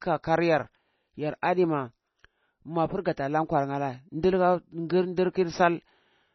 kakar yar yar adima, mapur gata la kwarye rei ndir kir sal